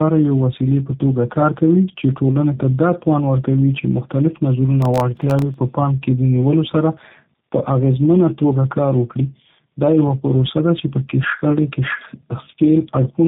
یوې وسیلې په توګه کار کوي، چې ټولنې ته دا توان ورکوي چې مختلف نظرونه او اړتیاوې په پام کې نیولو سره په اغیزمنه توګه کار وکړي. دا یوه پروسه ده چې په کې په شخړه کې ښکیل